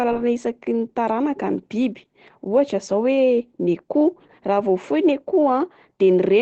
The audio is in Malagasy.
fahalalana isaky ny taranaka ny biby, ohatra zao oe ny akoho raha vao fohy ny akoho a de ny reniny